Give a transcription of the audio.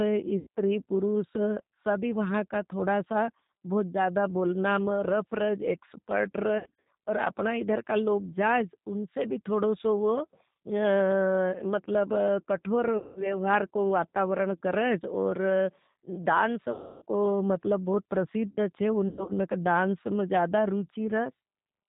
इस्त्री पुरुष सभी वहाँ का थोड़ा सा बहुत ज़्यादा बोलना मा रफ़ रहेज़ एक्सपर्ट रहेज़। पर अपना इधर का लोग जायेज। उनसे भी थोड़ो सो वो मतलब कठोर व्यवहार को वातावरण करेज। और सी को मतलब बहुत ओरशिध छे। उन लोग का डांस मा ज़्यादा रुचि रहेज।